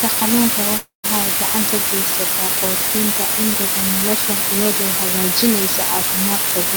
kalluunka waxay gacan ka geysataa kordhinta cimriga nolosha iyadoo hagaajinaysa caafimaadka